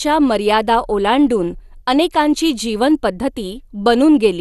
मर्यादा ओलांडून अनेकांची जीवनपद्धती बनून गेली.